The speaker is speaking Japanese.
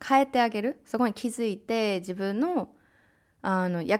変えてあげるそこに気づいて自分のあの役